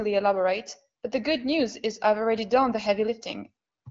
elaborate, but the good news is I've already done the heavy lifting.